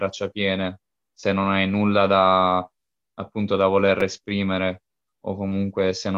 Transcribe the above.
braccia piene se non hai nulla da, appunto, da voler esprimere o comunque se